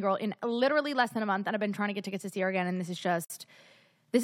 Girl in literally less than a month, and I've been trying to get tickets to see her again. And this is just, this